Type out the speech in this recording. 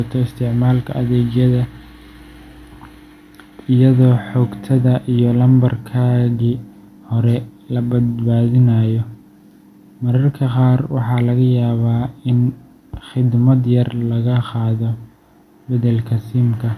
isticmaalka adeegyadaada iyadoo xogtaada iyo lambarkaagii hore la badbaadinayo. Mararka qaar waxaa laga yaabaa in khidmad yar lagaa qaado beddelka SIM-ka,